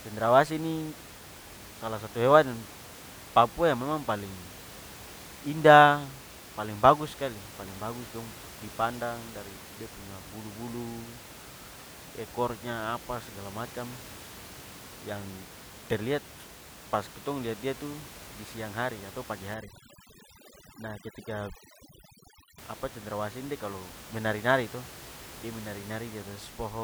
Cendrawasih nih, salah satu hewan papua yang memang paling indah, paling bagus skali, paling bagus dong dipandang dari de punya bulu-bulu, ekornya. apa segala macam yang terlihat pas ketong lihat dia itu di siang hari atau pagi hari. Nah, ketika apa cendrawasih ini de kalo menari-nari to, de menari-nari- diatas